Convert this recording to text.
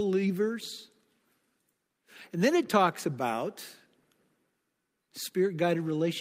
believers. And then it talks about spirit guided relationships